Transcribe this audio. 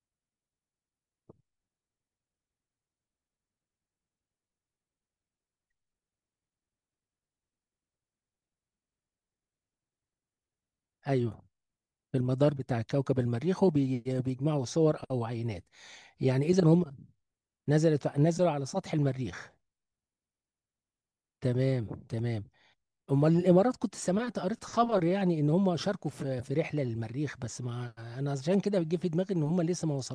ايوه في المدار بتاع كوكب المريخ وبيجمعوا صور او عينات يعني اذا هم نزلت نزلوا على سطح المريخ تمام تمام امال الامارات كنت سمعت قريت خبر يعني ان هم شاركوا في في رحله للمريخ بس ما انا عشان كده بيجي في دماغي ان هم لسه ما